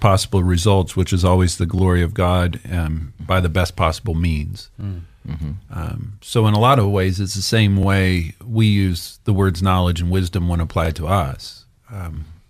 possible results, which is always the glory of God um, by the best possible means. Mm-hmm. Um, so, in a lot of ways, it's the same way we use the words knowledge and wisdom when applied to us. Um,